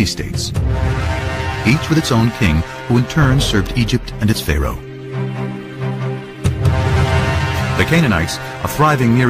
city-states, each with its own king, who in turn served Egypt and its pharaoh. The Canaanites, a thriving Near